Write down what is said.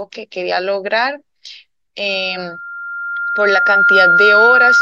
que quería lograr. Em, por la cantidad de horas